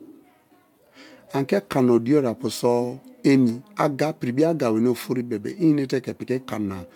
ari ke piki ka na odio apu so emi aga piri bio aga weni ofori bebe-e i enete piki kana